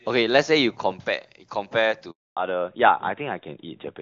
okay let's say you compare you compare to other ya I think I can eat Japanese